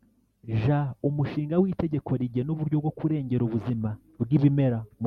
j) Umushinga w’Itegeko rigena uburyo bwo kurengera ubuzima bw’ibimera mu